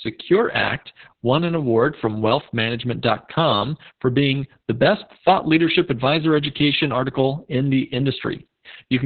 Secure Act won an award from wealthmanagement.com for being the best thought leadership advisor education article in the industry. You